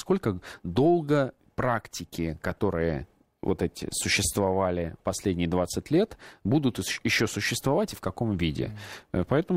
насколько долго практики, которые вот эти существовали последние 20 лет, будут еще существовать и в каком виде. Э, поэтому